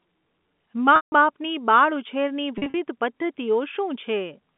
મા બાપની બાળઉછેરની વિવિધ પદ્ધતિઓ શું છે?